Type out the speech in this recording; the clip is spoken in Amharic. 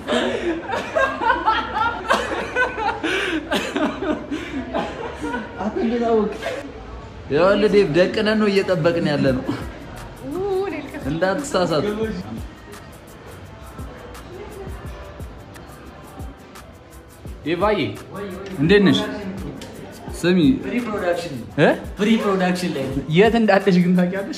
ይሄን ያው ይኸውልህ ዴቭ ደቅነን ነው እየጠበቅን ያለ ነው። እንዳትሳሳት ዴቫዬ። እንዴት ነሽ? ስሚ ፕሪ ፕሮዳክሽን ላይ የት እንዳለሽ ግን ታውቂያለሽ